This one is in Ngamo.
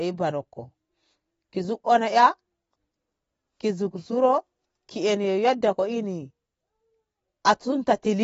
ɗai bonakko ku zug onz ƙya ki zug zuru ke ine yadda ko ini a sunta